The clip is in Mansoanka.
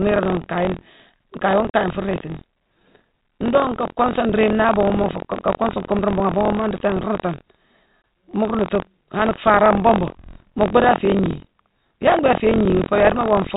niiranowu-nkaye- nkayo nkaye, nfuu rééti ghi. Ndoo nka kuunsune riime naa abuughune moo-fuu-nka-kuunsune kumrune bhuugh abuughuumo ndiiti an ruundutune, mu ruudutu, hane faar an buubu, mu bhuude aféé gnii. Yalla mbhiiké aféé gnii ghi, pabia adiimo wongfu